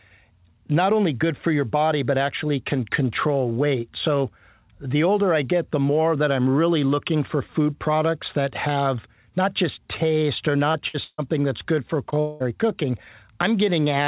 not only good for your body, but actually can control weight. So the older I get, the more that I'm really looking for food products that have not just taste or not just something that's good for culinary cooking. I'm getting